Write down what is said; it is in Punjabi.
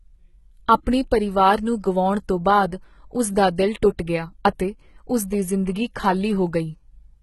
ਆਪਣੇ ਪਰਿਵਾਰ ਨੂੰ ਗੁਆਉਣ ਤੋਂ ਬਾਅਦ, ਉਸ ਦਾ ਦਿਲ ਟੁੱਟ ਗਿਆ ਅਤੇ ਉਸ ਦੀ ਜ਼ਿੰਦਗੀ ਖ਼ਾਲੀ ਹੋ ਗਈ।